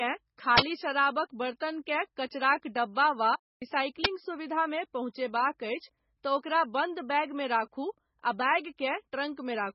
खाली शराबक बर्तनकेँ कचराक डब्बा वा रिसाइकिलिंग सुविधामे पहुँचयबाक अछि, तँ ओकरा बन्द बैगमे राखू आ बैगकेँ ट्रंकमे